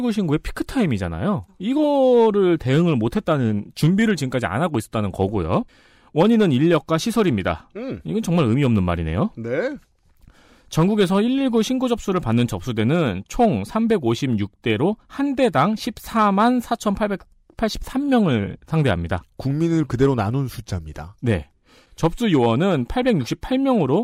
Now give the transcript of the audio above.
신고의 피크 타임이잖아요. 이거를 대응을 못했다는 준비를 지금까지 안 하고 있었다는 거고요. 원인은 인력과 시설입니다. 음. 이건 정말 의미 없는 말이네요. 네. 전국에서 119 신고 접수를 받는 접수대는 총 356대로 한 대당 14만 4,883명을 상대합니다. 국민을 그대로 나눈 숫자입니다. 네. 접수 요원은 868명으로